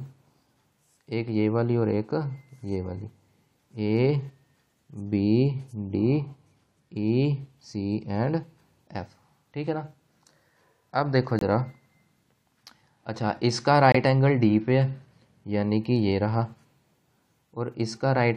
एक ये वाली और एक ये वाली A B D E C and F ठीक है ना अब देखो ज़रा अच्छा इसका राइट एंगल डी पे है यानी कि ये रहा और इसका राइट